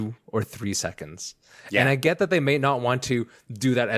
or three seconds. Yeah. And I get that they may not want to do that as